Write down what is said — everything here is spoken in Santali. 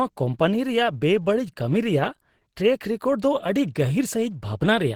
ᱠᱳᱢᱯᱟᱱᱤ ᱨᱮᱭᱟᱜ ᱵᱮᱼᱵᱟᱹᱲᱤᱡ ᱠᱟᱹᱢᱤ ᱨᱮᱭᱟᱜ ᱴᱨᱮᱹᱠ ᱨᱮᱠᱚᱨᱰ ᱫᱚ ᱟᱹᱰᱤ ᱜᱟᱹᱜᱤᱨ ᱥᱟᱹᱦᱤᱡ ᱵᱷᱟᱵᱽᱱᱟ ᱨᱮᱭᱟᱜ